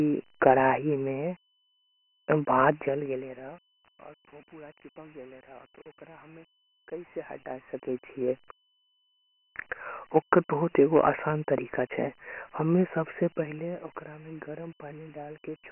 कढ़ाई में भात जल गए रहल आऊ। चिपक गए रहल त ओकरा के कईसे हटाएं सके जिए। बहुत ही आसान तरीका छे सबसे पहिले ओकरा के। गरम पानी डाल के